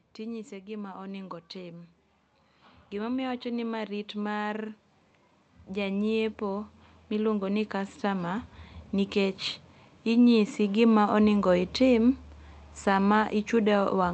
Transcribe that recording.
tinyise gima onego otim. Gimomiyo awacho ni rit mar janyiepo miluon go ni customer nikech inyisi gima onengo itim sa ma ichudo e wang'